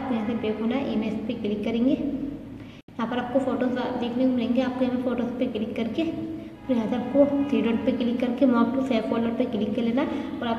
आपको यहाँ से पेक होना है इमेज पे क्लिक करेंगे यहाँ पर आपको फोटोज देखने को मिलेंगे आपको यहाँ पर फोटोज़ पे क्लिक करके और यहाँ से आपको थ्री डॉट पे क्लिक करके मॉप टू सेफ फोल्डर पे क्लिक कर लेना और आप